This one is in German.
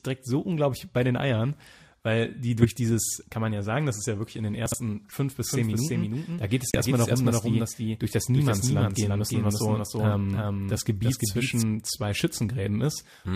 direkt so unglaublich bei den Eiern, weil die durch dieses, kann man ja sagen, das ist ja wirklich in den ersten fünf bis zehn Minuten, da geht es erstmal darum, dass die durch das Niemandsland gehen müssen, was so ähm, das Gebiet zwischen zwei Schützengräben ist, mhm.